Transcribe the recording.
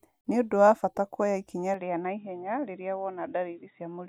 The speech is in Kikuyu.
Nĩ ũndũ wa bata kuoya ikinya rĩa na ihenya rĩrĩa wona ndariri cia